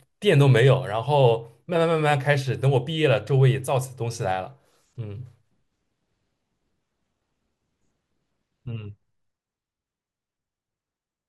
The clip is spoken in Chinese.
店都没有。然后慢慢慢慢开始，等我毕业了，周围也造起东西来了。嗯嗯，